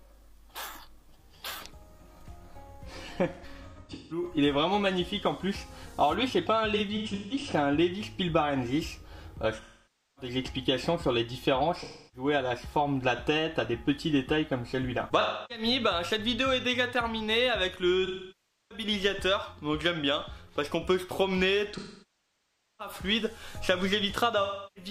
Petit loulou, il est vraiment magnifique en plus. Alors lui, c'est pas un Levis Levis, c'est un Levis Pilbarensis. Euh, je des explications sur les différences, ça jouer à la forme de la tête, à des petits détails comme celui-là. Voilà amis, bah, cette vidéo est déjà terminée avec le stabilisateur, donc j'aime bien parce qu'on peut se promener, fluide. Ça vous évitera d'avoir